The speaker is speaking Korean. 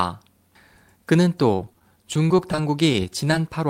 그는 또 중국 당국이 지난 8월